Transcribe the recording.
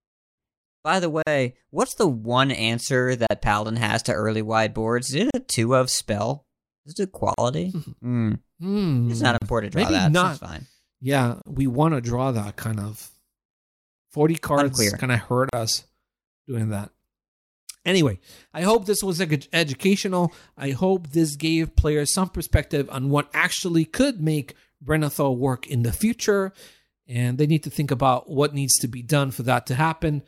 By the way, what's the one answer that Paladin has to early wide boards? Is it a two of spell? Is it Equality? Mm. Mm. It's not important to draw Maybe that. Not. So fine. Yeah, we want to draw that kind of. 40 cards kind of hurt us doing that. Anyway, I hope this was educational. I hope this gave players some perspective on what actually could make Renathal work in the future, and they need to think about what needs to be done for that to happen.